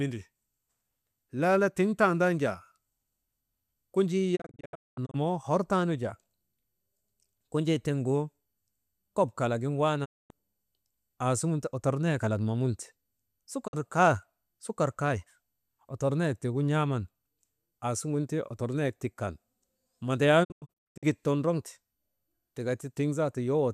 lala tiŋ tandan jaa kunjii nomoo hor taanu jaa kunjii tiŋgu kop kalagin waanan aasuŋun ti otornaayek mamunte «hesitation» sukar kay otornaayek tiigu n̰aaman aasuŋun ti otornaayek tik kan mandayaanu tigit toroŋte tika ti tiŋ zaata yowoo